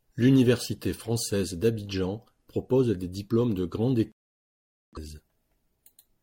L'université française d'Abidjan propose des diplômes de grandes écoles françaises.